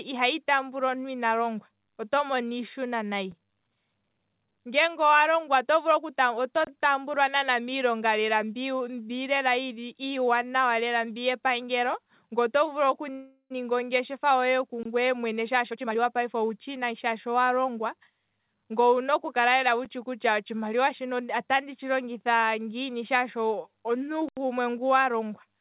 ihayi tambula omuntu ina longwa, oto mono iishuna nayi, ngeenge owa longwa oto tambulwa miilonga lela mbi- mbi lela yepangelo, ngweye oto vulu okuninga ongeshefa hohe ku ngweye mwene shaashi payife otshimaliwa owutshina shaashi owalongwa, ngweye owuna okukala wutshi kutya otshimaliwa shino anditshi longitha ngiini shaashi omuntu gumwe walongwa,